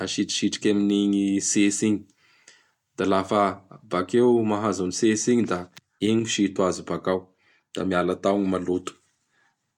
asitrisitriky amin'igny tsetsy igny; da lafa bakeo mahazo an'ny tsetsy igny da i misito azy bakao; da miala tao gny maloto.